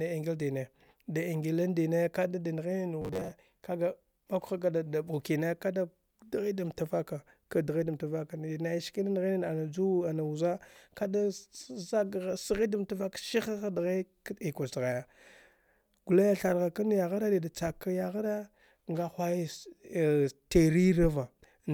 ingil dine di inngilin dine ka’a dida nghinan wude da ɓukine kada dghi damta vaka kadghi damtavaka de nai ski nghin ne anna ju wuza ka da zag ghar sghi damtacha vaka sihe ha dghi ikwa ghaya gule thar gha kan yaghare yida check ka yaghare ngahwai tiri rrava